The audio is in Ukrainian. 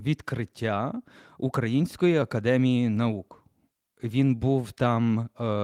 відкриття Української академії наук. Він був там е,